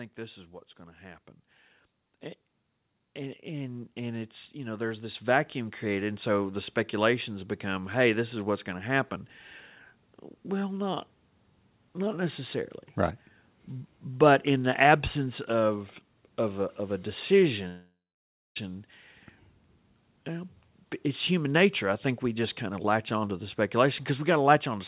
think this is what's going to happen. And, and, and and it's you know there's this vacuum created and so the speculations become hey this is what's going to happen well not not necessarily right but in the absence of of a, of a decision, direction, well, it's human nature. I think we just kind of latch onto the speculation because we got to latch onto